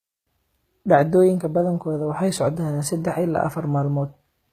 Dhacdooyinka badankood waxay socdaan sedax ilaa afar maalmood.